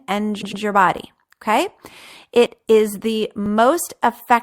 and your body. Okay. It is the most effective